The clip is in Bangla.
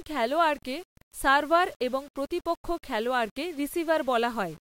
খেলোয়াড়কে সার্ভার এবং প্রতিপক্ষ খেলোয়াড়কে রিসিভার বলা হয়।